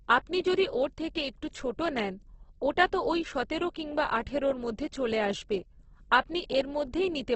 আপনি যদি ওর থেকে একটু ছোটো নেন, ওটা তো ওই সতেরো কিংবা আঠারোর মধ্যে চলে আসবে, আপনি এর মধ্যেই নিতে